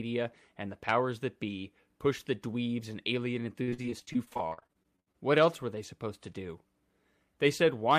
media and the powers that be pushed the dweebs and alien enthusiasts too far. What else were they supposed to do? They said why